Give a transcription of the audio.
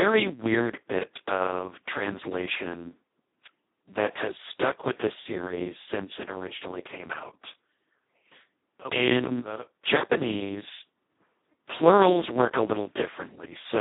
weird bit of translation that has stuck with this series since it originally came out. Okay, In Japanese, plurals work a little differently.